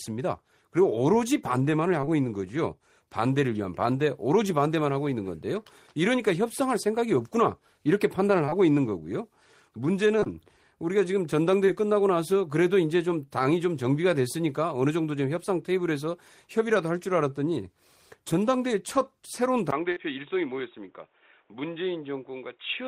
없습니다. 그리고 오로지 반대만을 하고 있는 거죠. 반대를 위한 반대, 오로지 반대만 하고 있는 건데요. 이러니까 협상할 생각이 없구나. 이렇게 판단을 하고 있는 거고요. 문제는 우리가 지금 전당대회 끝나고 나서 그래도 이제 좀 당이 좀 정비가 됐으니까 어느 정도 좀 협상 테이블에서 협의라도 할 줄 알았더니 전당대회 첫 새로운 당대표 일성이 뭐였습니까? 문재인 정권과 치열한